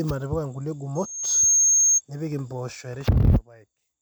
atipika inkulie gumot nipik impaasho erishata oorpaek